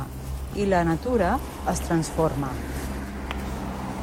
i la natura es transforma.